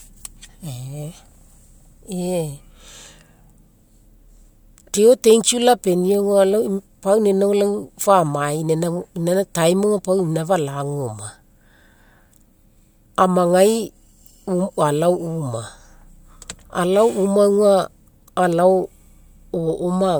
Eh, eh. Deo thank you lapenia auga lau pau inaina famae, inaina inaina time auga lau ina falaguoma. Amagai alao uma, alao uma auga alao o'o maga